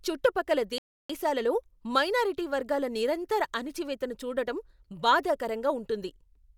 చుట్టుపక్కల దేశాలలో మైనారిటీ వర్గాల నిరంతర అణచివేతను చూడటం బాధాకరంగా ఉంటుంది.